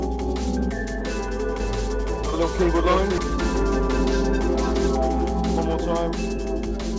Another little keyboard line um, a